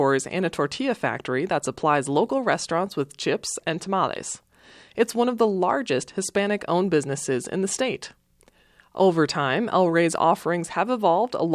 stores and a tortilla factory that supplies local restaurants with chips and tamales. It's one of the largest Hispanic owned businesses in the state. Over time, El Rey's offerings have evolved along